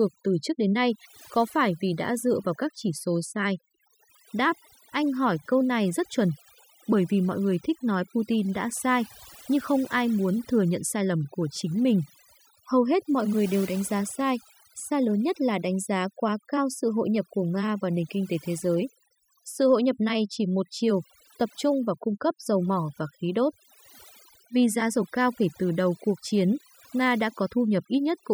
cực từ trước đến nay, có phải vì đã dựa vào các chỉ số sai? Đáp, anh hỏi câu này rất chuẩn, bởi vì mọi người thích nói Putin đã sai, nhưng không ai muốn thừa nhận sai lầm của chính mình hầu hết mọi người đều đánh giá sai, sai lớn nhất là đánh giá quá cao sự hội nhập của Nga vào nền kinh tế thế giới. Sự hội nhập này chỉ một chiều, tập trung vào cung cấp dầu mỏ và khí đốt. Vì giá dầu cao kể từ đầu cuộc chiến, Nga đã có thu nhập ít nhất